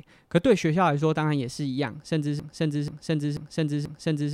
可对学校来说，当然也是一样，甚至是